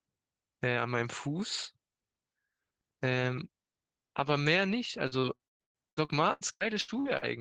äh, an meinem Fuß. Ähm, aber mehr nicht. Also Doc Martens, geile Schuhe